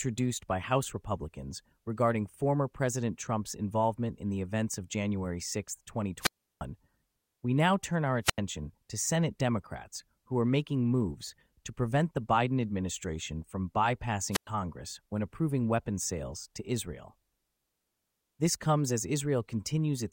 introduced by House Republicans regarding former President Trump's involvement in the events of January 6, 2021, we now turn our attention to Senate Democrats who are making moves to prevent the Biden administration from bypassing Congress when approving weapons sales to Israel. This comes as Israel continues its